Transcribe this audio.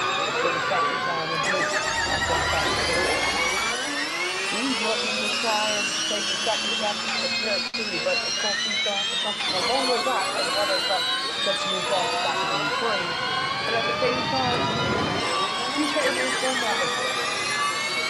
at the same time, you can't use them